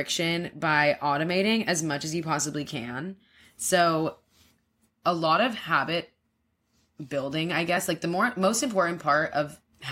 friction by automating as much as you possibly can. So a lot of habit building, I guess, like the more most important part of